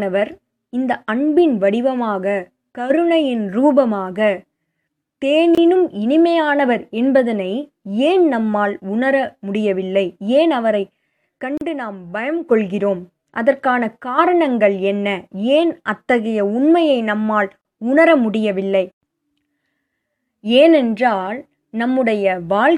இந்த அன்பின் வடிவமாக கருணையின் ரூபமாக தேனினும் இனிமையானவர் என்பதனை ஏன் நம்மால் உணர முடியவில்லை ஏன் அவரை கண்டு நாம் பயம் கொள்கிறோம் அதற்கான காரணங்கள் என்ன ஏன் அத்தகைய உண்மையை நம்மால் உணர முடியவில்லை ஏனென்றால் நம்முடைய